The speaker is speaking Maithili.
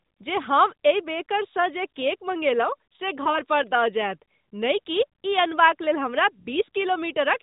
जे हम एहि बेकरसँ जे केक मंगौलहुँ से घर पर दऽ जायत नहि कि ई अनबाक लेल हमरा बीस किलोमीटरक